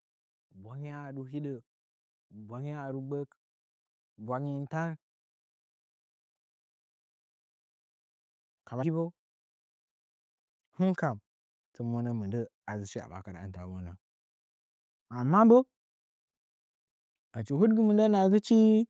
bwangya haaru hide bwangya hararu gbək bwangin tan kauyi bo hinkam tɨn mwana mɨndə adzɨchi amakrantaunə ngən amma a bo achi hudgɨ mɨ ndənəngən a dzɨchi a mamarantaunəngən amma bo achi hudgɨ mɨndəunəngən adzɨdi